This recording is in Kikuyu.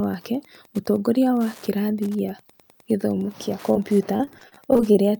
wake, mũtongoria wa kĩrathi gĩa gĩthomo kĩa Computer oigire